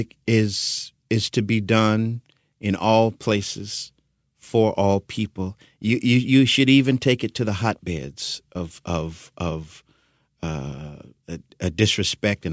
is is to be done in all places for all people. You you, you should even take it to the hotbeds of of of uh, a, a, disrespect and